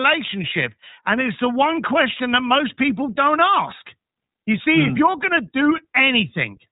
relationship. And it's the one question that most people don't ask. You see, if hmm. you're going to do anything,